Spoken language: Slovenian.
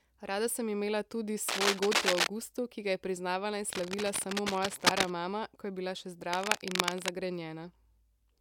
Rada sem imela tudi svoj god v avgustu, ki ga je priznavala in slavila samo moja stara mama, ko je bila še zdrava in manj zagrenjena.